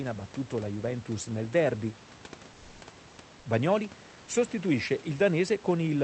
battuto la Juventus nel derby. Bagnoli sostituisce il danese con il